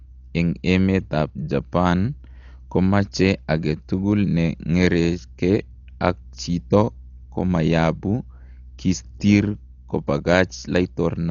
en emet ap japan komache angetugul ne ngereke ak jito kemayapu kistir kopakach latornatet